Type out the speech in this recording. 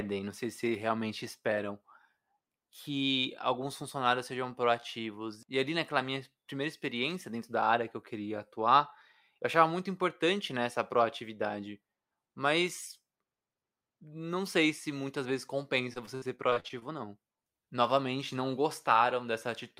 pedem, não sei se realmente esperam, que alguns funcionários sejam proativos. E ali naquela minha primeira experiência dentro da área que eu queria atuar, eu achava muito importante né, essa proatividade. Mas não sei se muitas vezes compensa você ser proativo ou não. Novamente, não gostaram dessa